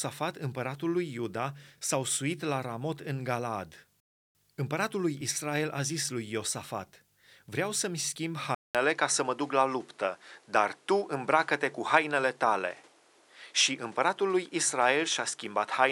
Iosafat, împăratul lui Iuda, s-au suit la Ramot în Galad. Împăratul lui Israel a zis lui Iosafat, Vreau să-mi schimb hainele ca să mă duc la luptă, dar tu îmbracă-te cu hainele tale. Și împăratul lui Israel și-a schimbat